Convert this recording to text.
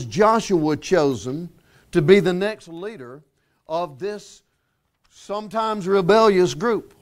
Joshua chosen to be the next leader of this sometimes rebellious group?